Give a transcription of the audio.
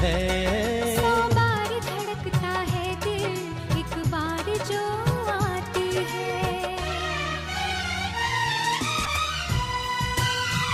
है